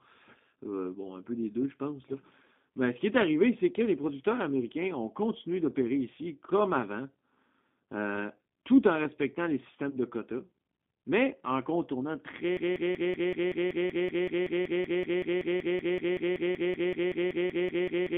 Euh, bon, un peu les deux, je pense. Là. Mais ce qui est arrivé, c'est que les producteurs américains ont continué d'opérer ici comme avant, euh, tout en respectant les systèmes de quotas, mais en contournant très,